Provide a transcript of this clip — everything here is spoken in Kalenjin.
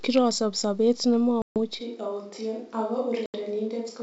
Kirosob sobet nemamuchi autien , ako urerenindet komakyinkee uinwek ."